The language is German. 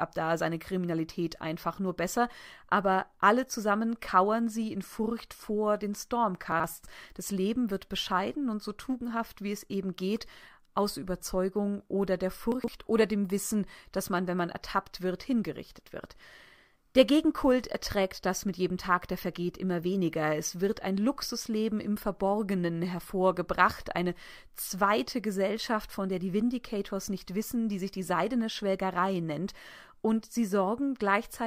ab da seine Kriminalität einfach nur besser, aber alle zusammen kauern sie in Furcht vor den Stormcasts. Das Leben wird bescheiden und so tugendhaft wie es eben geht, aus Überzeugung oder der Furcht oder dem Wissen, dass man, wenn man ertappt wird, hingerichtet wird. Der Gegenkult erträgt das mit jedem Tag, der vergeht, immer weniger. Es wird ein Luxusleben im Verborgenen hervorgebracht, eine zweite Gesellschaft, von der die Vindicators nicht wissen, die sich die Seidene Schwelgerei nennt. Und sie sorgen gleichzeitig